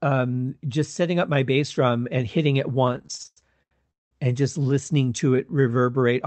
um, just setting up my bass drum and hitting it once and just listening to it reverberate